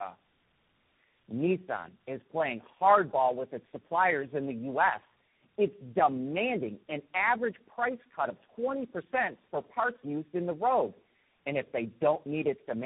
Nissan is playing hardball with its suppliers in the U.S. It's demanding an average price cut of 20% for parts used in the Rogue. And if they don't meet its